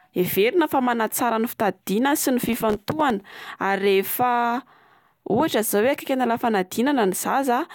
heverina fa manatsara ny fitadidiana sy ny fifantohana, ary rehefa ohatra zao oe akaiky anala fanadinana ny zaza a